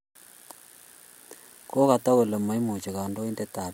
Ko tag kole maimuchi kandoindet ab